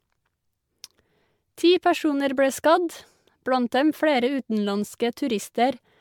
Ti personer ble skadd , blant dem flere utenlandske turister,